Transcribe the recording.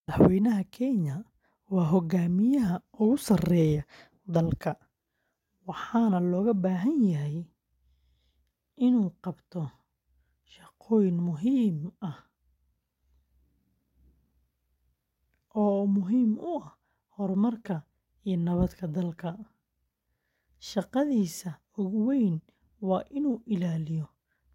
Madaxweynaha Kenya waa hogaamiyaha ugu sarreeya dalka, waxaana looga baahan yahay inuu qabto shaqooyin muhiim ah oo muhiim u ah horumarka iyo nabadda dalka. Shaqadiisa ugu weyn waa inuu ilaaliyo